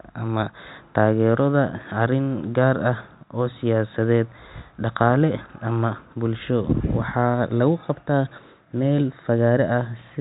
amah tagerida arin gar ah oo siyasaded, daqale amah bulsho, waxa lagu qabta mel fagara ah